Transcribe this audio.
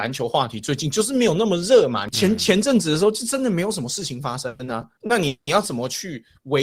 篮球话题最近就是没有那么热嘛，前前阵子的时候就真的没有什么事情发生啊。那你要怎么去维